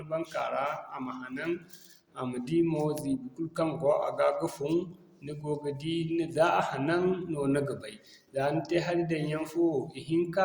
baŋkaara a ma hanan, a ma di mo ziibi kulu kaŋ go a ga ga fun, ni go ga di ni za a hanan no ni ga bay. Za ni te hari daŋ yaŋ fo, ihinka